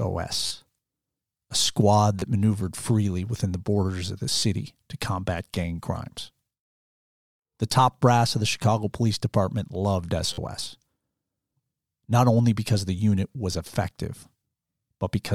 SOS, a squad that maneuvered freely within the borders of the city to combat gang crimes the top brass of the Chicago Police Department loved SOS, not only because the unit was effective, but because